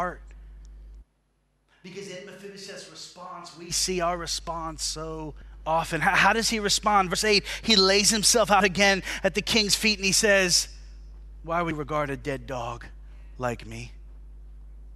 Because in Mephibosheth's response, we see our response so often. How, how does he respond? Verse 8, he lays himself out again at the king's feet and he says, Why would you regard a dead dog like me?